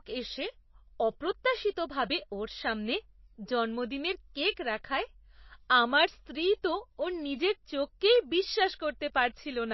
এসে অপ্রত্যাশিতভাবে ওর সামনে জন্মদিনের কেক রাখায় আমার স্ত্রী তো ওর নিজের চোখকেই বিশ্বাস করতে পারছিল